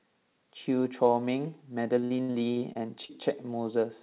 Chew Chor Meng Madeleine Lee and Catchick Moses